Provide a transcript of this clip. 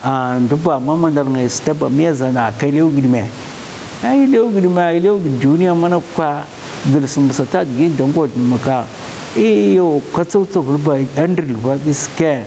a'ndu ba man mandal ngai sta ba, kè lèw gid mè? Ay è lèw ghid mè, è lèw gid duniy manakwa ghid sam sata a digi nda ngwadn maka iyaw ka tso tsavul ba a ndirsl va bi skè